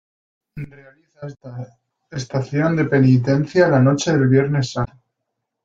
Realiza estación de penitencia la noche del Viernes Santo.